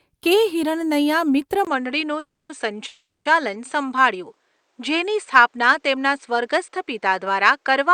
કે.હિરણનૈયા મિત્ર મંડળીનું સંચાલન સંભાળ્યું, જેની સ્થાપના તેમના સ્વર્ગસ્થ પિતા દ્વારા કરવામાં આવી હતી.